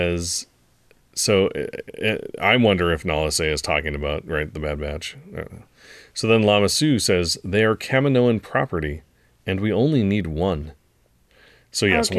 says, so it, uh, it, uh, I wonder if Nala Se is talking about right the Bad Batch. So then Lama Su says they are Kaminoan property, and we only need one. So yes, okay.